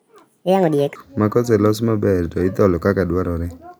Iyang`o diek ma koselos maber to itholo kaka dwarore.